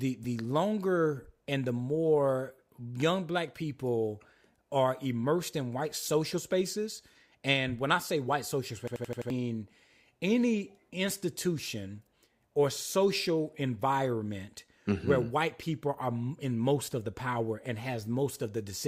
the the longer and the more young black people are immersed in white social spaces, and when I say white social space, mean any institution or social environment mm-hmm. where white people are in most of the power and has most of the decision